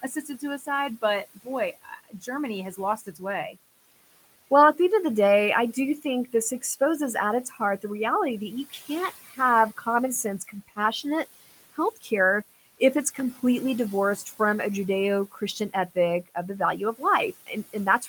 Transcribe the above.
assisted suicide, but boy, uh, Germany has lost its way. Well, at the end of the day, I do think this exposes at its heart the reality that you can't have common sense, compassionate healthcare if it's completely divorced from a Judeo Christian ethic of the value of life. And, and that's